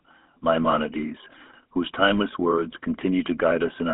Maimonides, whose timeless words continue to guide us in our